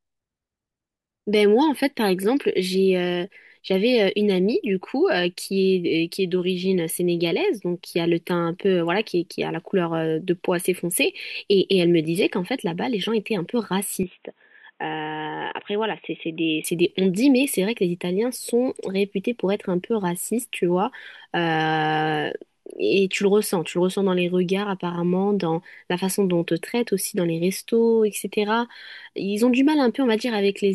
Ben moi en fait par exemple j'ai euh, j'avais euh, une amie du coup euh, qui est euh, qui est d'origine sénégalaise donc qui a le teint un peu voilà qui est- qui a la couleur euh, de peau assez foncée et, et elle me disait qu'en fait là-bas les gens étaient un peu racistes. Euh, après voilà c'est c'est des c'est des on dit mais c'est vrai que les Italiens sont réputés pour être un peu racistes tu vois Euh, et tu le ressens tu le ressens dans les regards apparemment dans la façon dont on te traite aussi dans les restos etc. Ils ont du mal un peu, on va dire, avec les